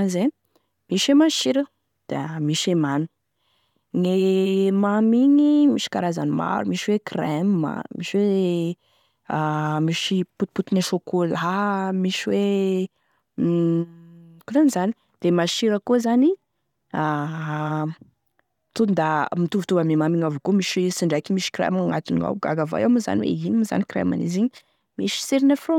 an'azy e, misy e masira da misy e mamy, gne mamy igny misy karazany maro: misy hoe crème, misy hoe à misy potipotina chocolat, misy hoe akonan'izany, e masira avao koa zany à tonda mitovitovy ame mamy igny avao koa zany, misy sindraiky misy crème agnatiny ao gaga avao moa zany hoe ino zany e crème an'izy igny, misy sirone